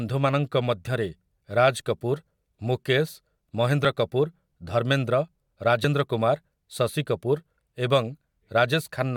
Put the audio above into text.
ବନ୍ଧୁମାନଙ୍କ ମଧ୍ୟରେ ରାଜ୍ କପୁର୍, ମୁକେଶ୍, ମହେନ୍ଦ୍ର କପୁର୍, ଧର୍ମେନ୍ଦ୍ର, ରାଜେନ୍ଦ୍ର କୁମାର୍, ଶଶି କପୁର୍ ଏବଂ ରାଜେଶ୍ ଖାନ୍ନା